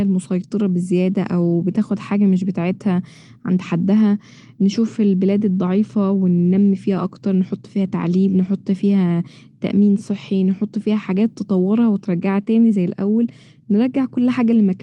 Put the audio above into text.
مسيطرة بزيادة أو بتاخد حاجة مش بتاعتها عند حدها نشوف البلاد الضعيفة وننمي فيها أكتر نحط فيها تعليم نحط فيها تأمين صحي نحط فيها حاجات تطورها وترجعها تاني زي الاول نرجع كل حاجة لمكانها